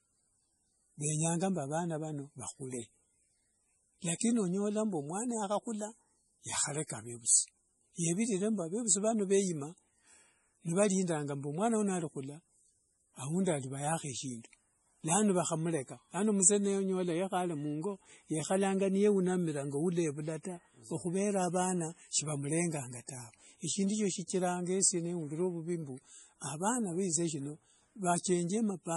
Venyanga mbu vana vano vahule, lakini onyala mbu omwana yahahula yahareka avevusi, yevirire mbu avevusi vano veyima nivarindanga mbu omwana uno arihula aundi arivawaho eshindu lano vahamreka, lano mzee nonyola niyehale mungo yehalanga niyeunamira ngo oulevula ta ohuvera avana shivamrenganga tawe, eshindu esho shichiranga esye nourira vuvi mbu avana veshisha sino vachenjye maparo